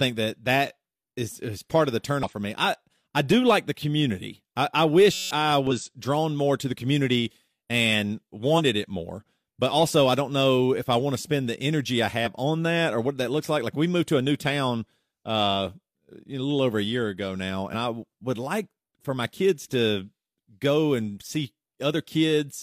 think that that is is part of the turnoff for me. I I do like the community. I, I wish I was drawn more to the community and wanted it more. But also, I don't know if I want to spend the energy I have on that or what that looks like. Like we moved to a new town uh, a little over a year ago now, and I would like for my kids to go and see other kids